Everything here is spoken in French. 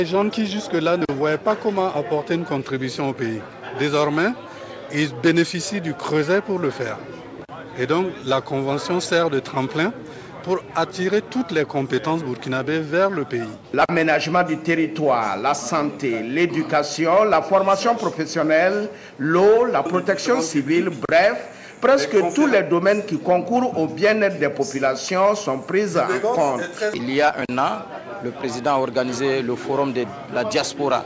gens qui jusque-là ne voyaient pas comment apporter une contribution au pays. Désormais, ils bénéficient du creuset pour le faire. Et donc la convention sert de tremplin pour attirer toutes les compétences burkinabées vers le pays. L'aménagement du territoire, la santé, l'éducation, la formation professionnelle, l'eau, la protection civile, bref, presque tous les domaines qui concourent au bien-être des populations sont pris en compte. Il y a un an, le président a organisé le forum de la diaspora